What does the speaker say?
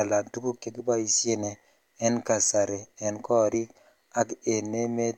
ala tuguk che kiboshen en kasari en korik ak en emet